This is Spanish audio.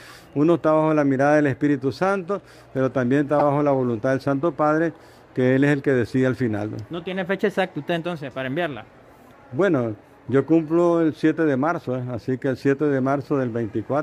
uno está bajo la mirada del Espíritu Santo, pero también está bajo la voluntad del Santo Padre, que Él es el que decide al final. ¿No tiene fecha exacta usted entonces para enviarla? Bueno, yo cumplo el 7 de marzo, ¿eh? así que el 7 de marzo del 24